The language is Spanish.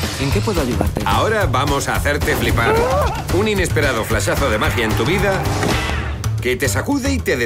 ¿En qué puedo ayudarte? Ahora vamos a hacerte flipar. Un inesperado flashazo de magia en tu vida que te sacude y te